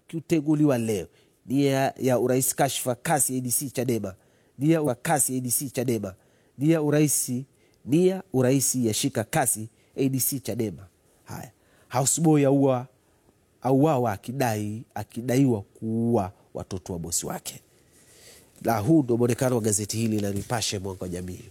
kuteguliwa leo. Nia ya urais kashfa kasi ADC Chadema. Nia urais nia urais yashika kasi ADC Chadema. Haya, houseboy aua auawa akidai akidaiwa kuua watoto wa bosi wake. Na huu ndo mwonekano wa gazeti hili la Nipashe Mwanga wa Jamii